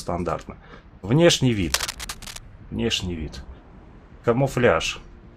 стандартно. Внешний вид. Внешний вид. Камуфляж.